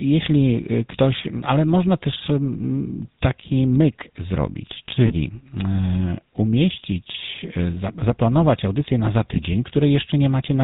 jeśli e, ktoś, ale można też taki myk zrobić, czyli e, umieścić, zaplanować audycję na za tydzień, której jeszcze nie macie